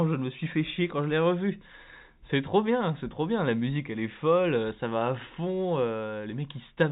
je ne me suis fait chier quand je l'ai revu. C'est trop bien, c'est trop bien. La musique, elle est folle, euh, ça va à fond. Euh, les mecs, ils se tapent